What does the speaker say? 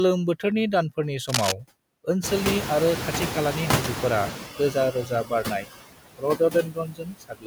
गोलोम बोथोरनि दानफोरनि समाव, ओनसोलनि आरो खाथि-खालानि हाजोफोरा रोजा रोजा बारनाय रडडेन्ड्रनजों